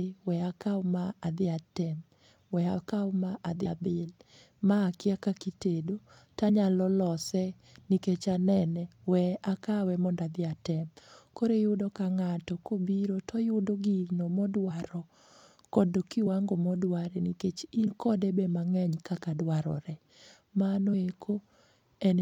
we akaw ma adhi atem, we akaw ma adhi abil, ma akia kaka itedo tanyalo lose nikech anene, we akawe mondo adhi atem. Koro iyudo ka ng'ato kobiro toyudo gino modwaro kod kiwango modware nikech inkode be mang'eny kaka dwarore. Manoeko en